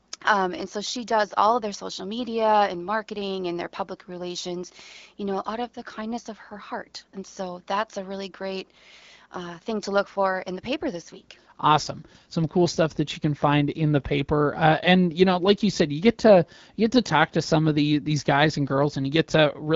Um, and so she does all their social media and marketing and their public relations, you know, out of the kindness of her heart. And so that's a really great uh, thing to look for in the paper this week. Awesome, some cool stuff that you can find in the paper, uh, and you know, like you said, you get to you get to talk to some of the these guys and girls, and you get to really